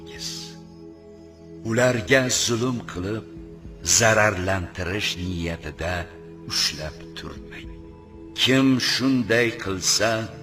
ularga zulm qilib zararlantirish niyatida ushlab turmang kim shunday qilsa